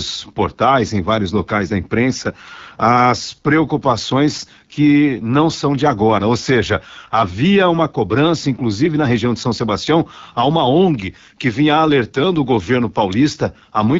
portais, em vários locais da imprensa, as preocupações que não são de agora. Ou seja, havia uma cobrança, inclusive na região de São Sebastião, a uma ONG que vinha alertando o governo paulista há muito